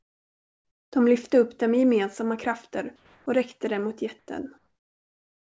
De lyfte upp det med gemensamma krafter och räckte det mot jätten.